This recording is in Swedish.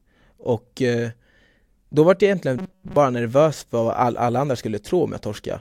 Och eh, då var jag egentligen bara nervös för vad all, alla andra skulle tro om jag torskade.